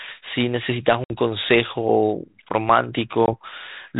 si necesitas un consejo romántico, lo